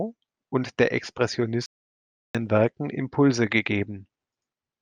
und der Expressionismus seinen Werken Impulse gegeben.